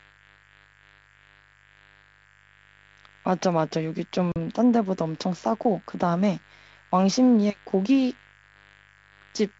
맞아, 맞아. 여기 좀 딴 데보다 엄청 싸고, 그 다음에 왕십리에